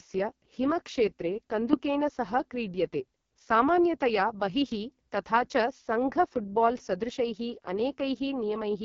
हिम क्षेत्रे कन्दुकेन सह क्रीड्यते, सामान्यतया बहिः, तथा च संघ फुटबॉल सदृशैः अनेकैः नियमैः